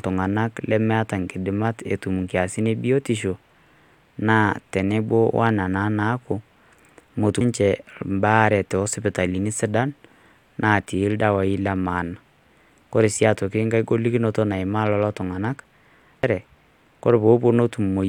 iltung'ana lemeata inkidimat etum inkiasin e biotisho naa tenepuo anaa naa teneaku otum ninche embaare to isipitalini sidan natii ildawai le maana. Koree sii aitoki enkai golikinoto naimaa lelo tung'ana, nchere, Kore pee ewuonu atum